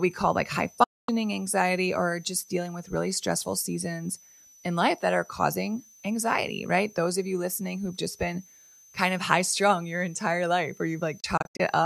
we call like high functioning anxiety or just dealing with really stressful seasons in life that are causing anxiety, right? Those of you listening who've just been kind of high strung your entire life or you've like chalked it